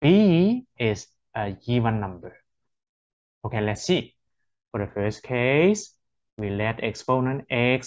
b is a even number. Okay, let's see. For the first case, we let exponent x